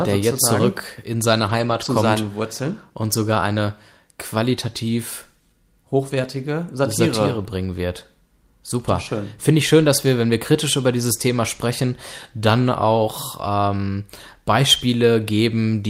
Der jetzt zurück in seine Heimat zu kommt. seinen Wurzeln. Und sogar eine qualitativ hochwertige Satire, Satire bringen wird. Super. Finde ich schön, dass wir, wenn wir kritisch über dieses Thema sprechen, dann auch ähm, Beispiele geben,